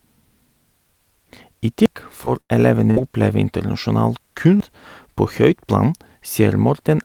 I tillegg får elevene oppleve internasjonal kunst på høyt plan, sier Morten